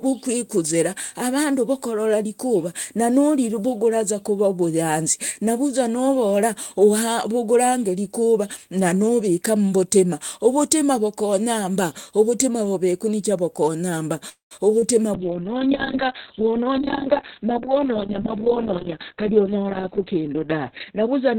vukikuzira vandu vokorora rikuva nanurivuguraza kuvavuyanzi navuza novora uvugurange rikuva na nuvika mmbutima uvutima vokonyo mba uvutima voreku ni cha vokonyamba uvutima vyononyanga vononya mavwonoya kari onyaraku ku kindu dave navuza